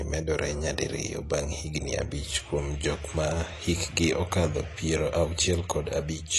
medore nya diriyo bang' higni abich kuom jok ma hikgi okadho piero auchiel kod abich.